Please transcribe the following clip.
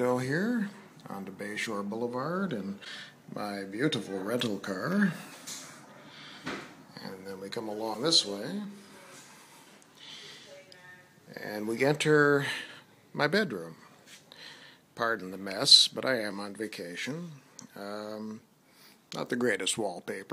here onto Bayshore Boulevard and my beautiful rental car. And then we come along this way. And we enter my bedroom. Pardon the mess, but I am on vacation. Um, not the greatest wallpaper,